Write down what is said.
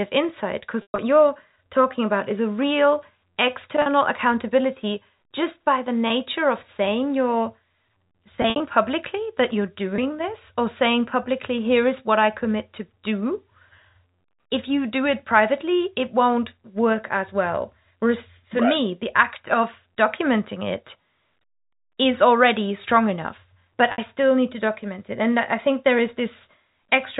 of insight because what you're talking about is a real external accountability just by the nature of saying you're saying publicly that you're doing this or saying publicly here is what I commit to do. If you do it privately, it won't work as well. Whereas for right. me, the act of documenting it is already strong enough, but I still need to document it. And I think there is this extra